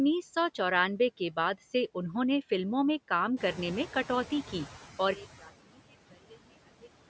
उन्नीस सौ चौरानबे के बाद से उन्होंने फिल्मों में काम करने में कटौती की और एक राजनीतिक करियर में अधिक